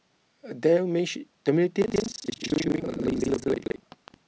a Dalmatian is chewing a razor blade